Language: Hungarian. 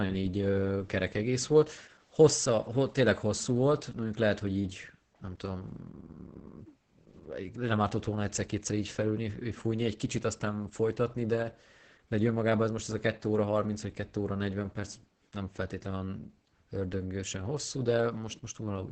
nagyon így ö, kerek egész volt. Hossza, ho, tényleg hosszú volt, mondjuk lehet, hogy így, nem tudom, nem ártott volna egyszer-kétszer így felülni, fújni egy kicsit, aztán folytatni, de, de egy önmagában ez most ez a 2 óra 30 vagy 2 óra 40 perc nem feltétlenül ördöngősen hosszú, de most, most valahogy,